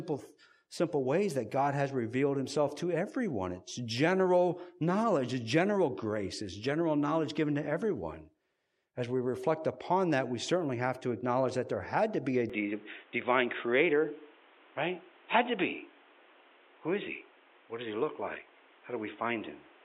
simple, simple ways that God has revealed himself to everyone. It's general knowledge, it's general grace, it's general knowledge given to everyone. As we reflect upon that, we certainly have to acknowledge that there had to be a divine creator, right? Had to be. Who is he? What does he look like? How do we find him?